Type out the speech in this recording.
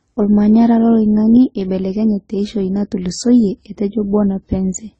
Omanyara loloingange ebelekenye teishoi natulusoyie',Etejo bwana Pence.